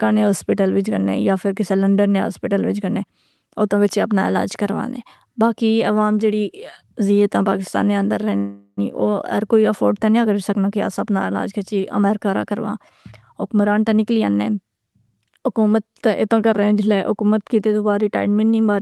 نے ہوسپٹل وچ گھننے یا فر کسے لنڈن نے ہوسپٹل وچ گھننے، اتھے وچ اپنا علاج کروانے، باقی عوام جڑی اضیعتاں پاکستان نے اندر رہنی، او ہر کوئی افورڈ تنہیاں کری سکنا کہ اساں اپنا علاج گچھی امریکہ راہ کرواں، حکمران تہ نکلی ینے، حکومت تہ اے تا کرنے، جسلے حکومت کیتی توں بعد ریٹائمنٹ نیں باری